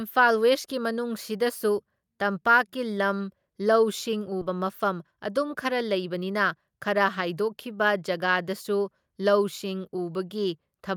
ꯏꯝꯐꯥꯜ ꯋꯦꯁꯀꯤ ꯃꯅꯨꯡꯁꯤꯗꯁꯨ ꯇꯝꯄꯥꯛꯀꯤ ꯂꯝ ꯂꯧ ꯁꯤꯡ ꯎꯕ ꯌꯥꯕ ꯃꯐꯝ ꯑꯗꯨꯝ ꯈꯔ ꯂꯩꯕꯅꯤꯅ ꯈꯔ ꯍꯥꯏꯗꯣꯛꯈꯤꯕ ꯖꯒꯥꯗꯁꯨ ꯂꯧ ꯁꯤꯡ ꯎꯕꯒꯤ